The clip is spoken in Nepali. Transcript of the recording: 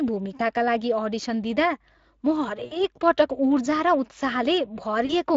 भूमिकाका लागि अडिसन दिँदा म हरेकपटक ऊर्जा र उत्साहले भरिएको